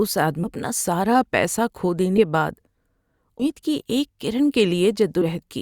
اس آدمی اپنا سارا پیسہ کھو دینے کے بعد امید کی ایک کرن کے لیے جدوجہد کی۔